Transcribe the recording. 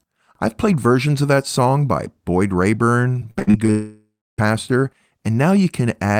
I've played versions of that song by Boyd Raeburn, Benny Goodman, Pastor, and now you can add